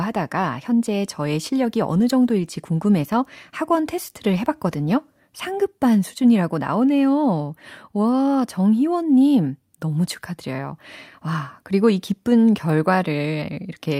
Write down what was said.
공부하다가 현재 저의 실력이 어느 정도일지 궁금해서 학원 테스트를 해봤거든요. 상급반 수준이라고 나오네요. 와, 정희원님. 너무 축하드려요. 와, 그리고 이 기쁜 결과를 이렇게